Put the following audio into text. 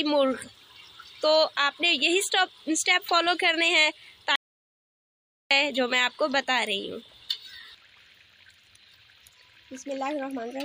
मुर्ग तो आपने यही स्टॉप स्टेप फॉलो करने हैं ताकि है जो मैं आपको बता रही हूँ रहीम